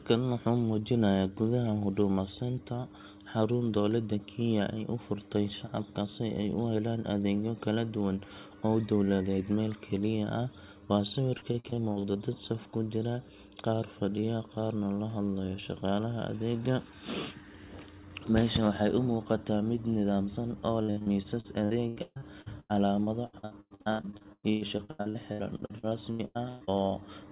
wuxuu muujinayaa gudaha Huduma Centre xarun dowladda Kenya ay u furtay shacabka si ay u helaan adeegyo kala duwan oo dowladeed meel keliya ah. Waxa sawirka ka muuqda dad saf ku jira, qaar fadhiya, qaarna la hadlayo shaqaalaha adeegga. Meesha waxay u muuqataa mid nidaamsan oo leh miisas adeeg ah, calaamado cad cad, iyo shaqaale xiran dhar rasmi ah oo